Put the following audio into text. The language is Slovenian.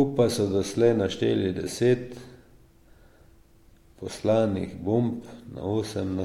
Skupaj so doslej našteli deset poslanih bomb na osem